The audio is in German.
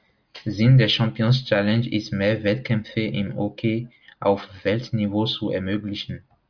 Sinn der Champions Challenge ist mehr Wettkämpfe im Hockey auf Weltniveau zu ermöglichen.